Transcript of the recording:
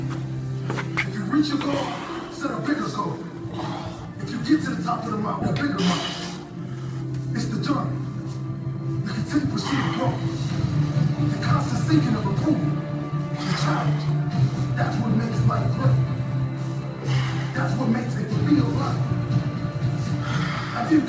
If you reach your goal, set a bigger goal. If you get to the top of the mountain, a bigger mountain. It's the journey. The continued pursuit of growth. The constant seeking of improvement. The challenge. That's what makes life great. That's what makes it feel like I didn't